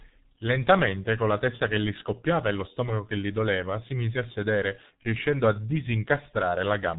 Lentamente, con la testa che gli scoppiava e lo stomaco che gli doleva, si mise a sedere, riuscendo a disincastrare la gamba